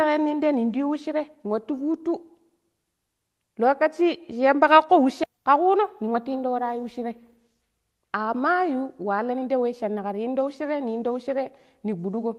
indikeno ningte nin di yu washre watu futu lokoci shi yamba kakko washa ka kuno ning watu inddo wara yu weshire amayu walla nin te shena kar ino weshere nii indo weshire ne guduko.